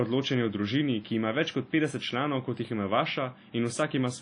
odločanje v družini, ki ima več kot petdeset članov, kot jih ima vaša, in vsak ima